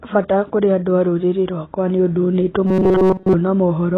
bata kũrĩ andũ a rũrĩrĩ rwakwa nĩ ũndũ nĩ ĩtũmagĩrwo kuona mohoro.